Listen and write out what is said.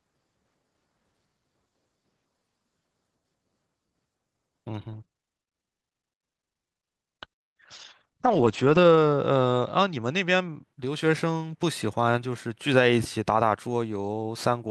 嗯哼。那我觉得，呃，啊，你们那边留学生不喜欢就是聚在一起打打桌游、三国